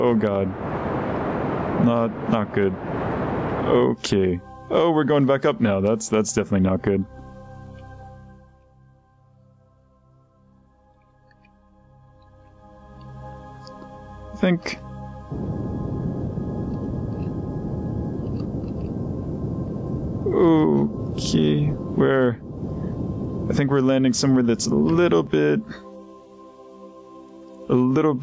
Oh god. Not, not good. Okay. Oh, we're going back up now. That's, that's definitely not good. I think, Okay, we're... I think we're landing somewhere that's a little bit... A little